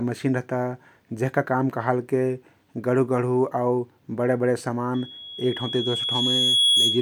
मेसिन रहता । जेहका काम कहलके गढु गढु आउ बडे बडे समान एक ठाउँति दोसर ठाउँमे लैजिना